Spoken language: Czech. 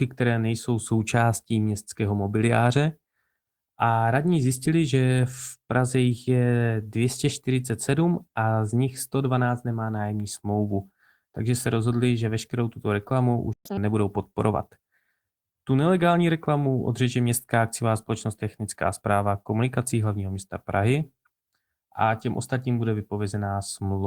které nejsou součástí městského mobiliáře a radní zjistili, že v Praze jich je 247 a z nich 112 nemá nájemní smlouvu takže se rozhodli, že veškerou tuto reklamu už nebudou podporovat. Tu nelegální reklamu odřeže městská akciová společnost Technická zpráva komunikací hlavního města Prahy a těm ostatním bude vypovězená smlouva.